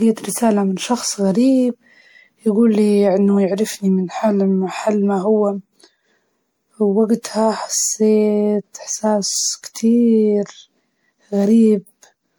غريب عن موقف بعدها بيوم صار نفس الشي،